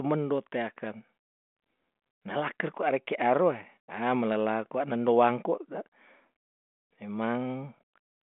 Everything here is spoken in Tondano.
sumendot teaken, na laker kwa reke aroe hah melelah kwa nendo wangko memang,